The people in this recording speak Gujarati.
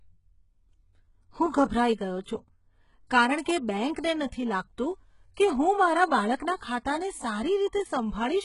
હું ગભરાઈ ગયો છું, કારણ કે બેંકને નથી લાગતું કે હું મારા બાળકના ખાતાને સારી રીતે સંભાળી